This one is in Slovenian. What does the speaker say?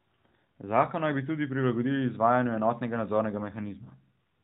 Zakon naj bi tudi prilagodili izvajanju enotnega nadzornega mehanizma.